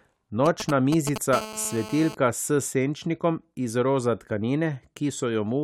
Nočna mizica, svetilka s senčnikom iz roza tkanine, ki so jo